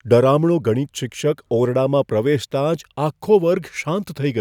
ડરામણો ગણિત શિક્ષક ઓરડામાં પ્રવેશતા જ આખો વર્ગ શાંત થઈ